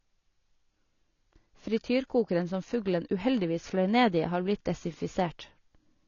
Frityrkokeren som fuglen uheldigvis fløy ned i, har blitt desinfisert.